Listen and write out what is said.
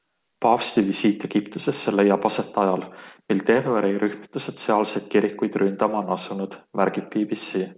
Paavsti visiit Egiptusesse leiab aset ajal, mil terrorirühmitused sealseid kirikuid ründama on asunud, märgib BBC.